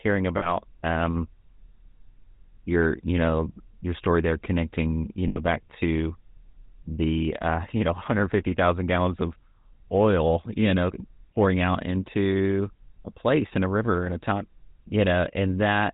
hearing about um, your you know your story there connecting you back to the uh, you know 150,000 gallons of oil, you know, pouring out into a place in a river in a time, you know, and that